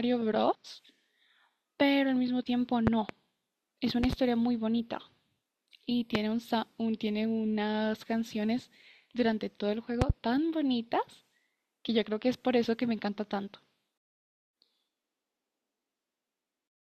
Mario Bros, pero al mismo tiempo no. Es una historia muy bonita. y tiene, un, sa- un- tiene unas canciones durante todo el juego tan bonitas que yo creo que es por eso que me encanta tanto.